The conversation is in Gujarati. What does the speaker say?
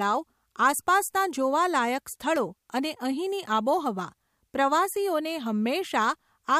તળાવ, આસપાસના જોવા લાયક સ્થળો, અને અહીંની આબોહવા, પ્રવાસીઓને હંમેશા